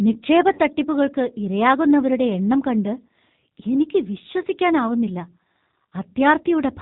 നിക്ഷേപ തട്ടിപ്പുകൾക്ക് ഇരയാകുന്നവരുടെ എണ്ണം കണ്ട് എനിക്ക് വിശ്വസിക്കാന്‍ ആവുന്നില്ല. അത്യാര്‍ത്തിയുടെ